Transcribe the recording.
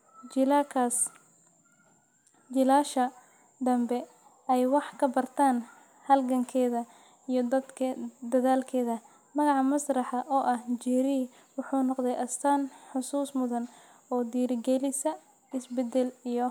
jiilasha dambe ay wax ka bartaan halgankeeda iyo dadaalkeeda. Magaca masraxa oo ah “Njeri” wuxuu noqday astaan xusuus mudan oo dhiirrigelisa isbeddel iyo